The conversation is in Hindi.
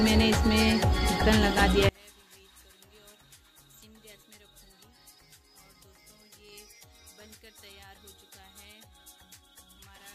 मैंने इसमें ढक्कन लगा दिया है अभी वेट करूँगी और सिम गैस में रखूँगी और दोस्तों ये बनकर तैयार हो चुका है हमारा